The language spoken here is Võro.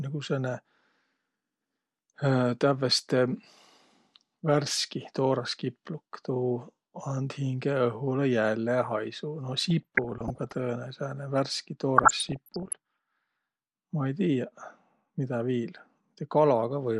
nigu sääne tävveste värski, tooras kipluk, tuu and hingeõhulõ jälle haisu. No sipul um kah tõõnõ sääne, värski, tooras sipul. Ma ei tiiäq. Midä viil? Mt- kala ka